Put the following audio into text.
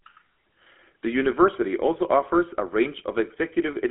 The University also offers a range of executive